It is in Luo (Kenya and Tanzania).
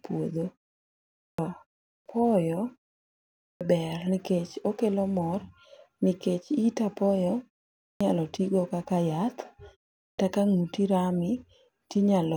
puodho. apoyo ber nikech okelo mor nikech it apoyo inyalo tigo kaka yath, kata ka ng'uti rami tinyalo